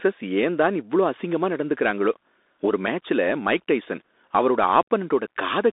ஏன் தான் இவ்ளோ அசிங்கமா நடந்துக்கறாங்களோ! ஒரு மேட்ச்ல மைக் டைசன் அவரோட ஆப்பனன்டோட காத